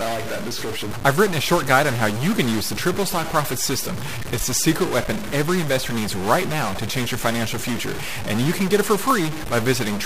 I like that description. I've written a short guide on how you can use the triple stock profit system. It's the secret weapon every investor needs right now to change your financial future. And you can get it for free by visiting